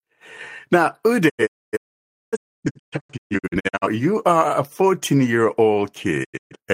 Now, Uday, let's get to talk to you now. You are a 14 year old kid,